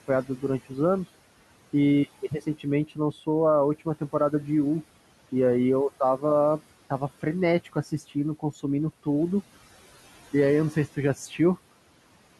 acompanhado durante os anos. E recentemente lançou a última temporada de U. E aí eu tava, tava frenético assistindo, consumindo tudo. E aí, eu não sei se tu já assistiu.